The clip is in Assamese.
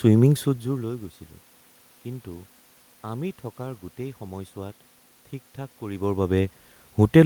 ছুইমিং ছ্যুটযোৰ লৈ গৈছিলো কিন্তু আমি থকাৰ গোটেই সময়ছোৱাত ঠিক-ঠাক কৰিবৰ বাবে হোটেলৰ